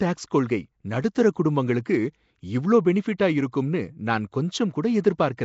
Tax கொள்கை நடுத்தர குடும்பங்களுக்கு இவ்ளோ பெனிஃபிட்டா இருக்கும்னு நான் கொஞ்சம்கூட எதிர்பார்க்கல.